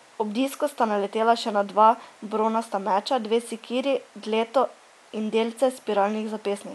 Ob disku sta naletela še na dva bronasta meča, dve sekiri, dleto in delce spiralnih zapestnic.